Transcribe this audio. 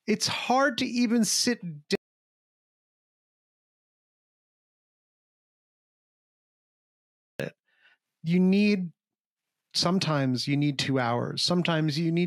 It's hard to even sit it. You need sometimes you need 2 hours. Sometimes you need